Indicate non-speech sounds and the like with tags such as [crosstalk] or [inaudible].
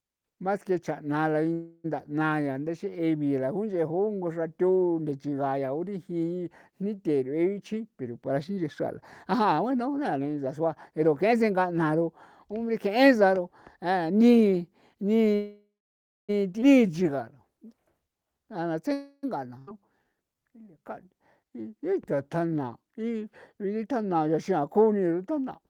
Maski cha'na la inda na yaa nda xe'e bi'i la nchejo ngo xratho nthachigaa yaa udi rijin ni theree chi pero para ninchexra a jaan uenao saso'a aro ke, en tsengana ru ju'uni ke'en tsa ru a nii nii chigaro ja'ana tsjengana [unintelligible] ithetjana iditjanaa yaa xan ko iditjana